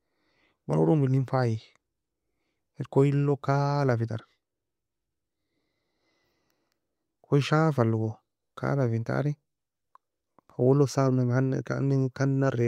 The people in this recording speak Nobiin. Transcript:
man ormelin faye, ingir koyelo kala fi tar, koye shafalogo, kala fentany owolog sabnami, kan kan kandy narrie